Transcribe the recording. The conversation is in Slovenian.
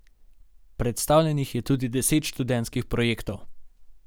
Predstavljenih je tudi deset študentskih projektov.